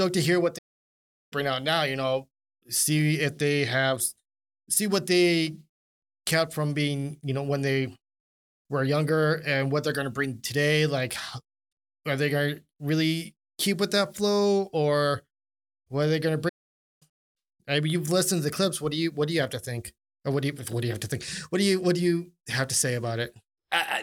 stoked to hear what they bring out now. You know, see if they have see what they kept from being you know when they were younger and what they're going to bring today. Like, are they going to really keep with that flow or what are they going to bring? I mean, you've listened to the clips. What do you what do you have to think? Or what do you what do you have to think? What do you what do you have to say about it?